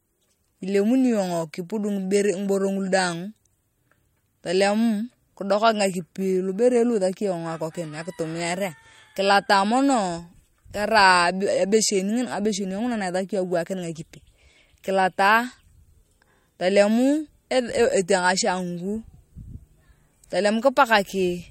ilemuni yong kipud ngiboro ngulu daang tolem kidokak ngakipi loberei lu ithaki iyong akitumiare kilata mono karai abeshen ngabesheneo nguna na ithaki yong akiwakin ngakipi kilata tolem kipakak esabuni atamar kitemokino ngethi akimuj neke bon itee atamar kainak ngethi itwaan niche iwethekeni kingarakin ngini noi kori kikook ai kimie tu atoting ibore eee arai ngethi bon emuj bon apei kwaar abu akuj nak ngethi edeke todekan mam anyoun mam akikokinai mam itaan elak ngeth kiboyoto ngitunga